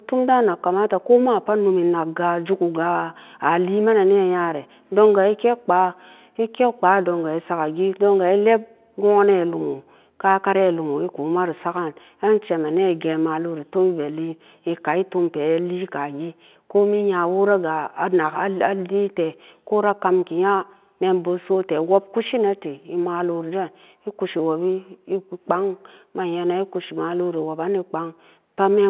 tam de'an nakkomate ka mapat numi-nagga juguga alimanane nyare donga ekek kpaa ekek kpaa donga esagagi donga elep nwonne lumo kakore lumo ekumaro sag'an anshemane geen malori tumbe lien ekai tumpe elikagi komin nya woraga anak alite kora kamki nya membu ensote wob kushinate emalori den ekushi wobi eku-kpong ma nyenan ekushi malori woban ni kpang pamembu